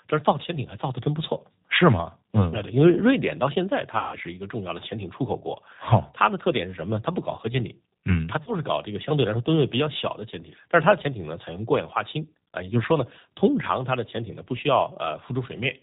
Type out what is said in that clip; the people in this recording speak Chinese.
但是造潜艇还造的真不错。是吗？嗯，对，因为瑞典到现在它是一个重要的潜艇出口国。好，它的特点是什么呢？它不搞核潜艇，嗯，它都是搞这个相对来说吨位比较小的潜艇。但是它的潜艇呢，采用过氧化氢啊，也就是说呢，通常它的潜艇呢不需要呃浮出水面，